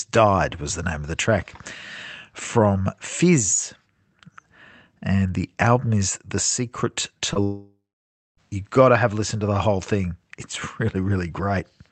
Died was the name of the track from Fizz. And the album is The Secret to You've got to have listened to the whole thing. It's really, really great.